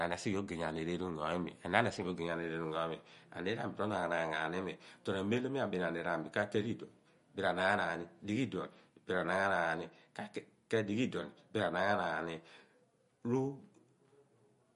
esighe ogey aniir ingo imi enaan esighe bo ogey aniir pho ingo imi aniir pho ami ru/naaghaanaan ghan i/mi mem lo mi abeni aniir ami mo ka tele iduon r/anaghaghani mia beni mo dighi iduon r/adighi ghan ni.